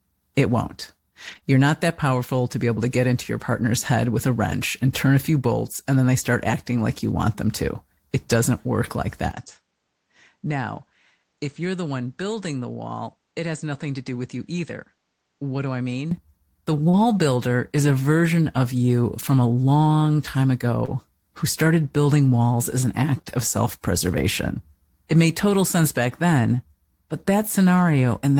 It won't. You're not that powerful to be able to get into your partner's head with a wrench and turn a few bolts and then they start acting like you want them to. It doesn't work like that. Now, if you're the one building the wall, it has nothing to do with you either. What do I mean? The wall builder is a version of you from a long time ago who started building walls as an act of self preservation. It made total sense back then, but that scenario and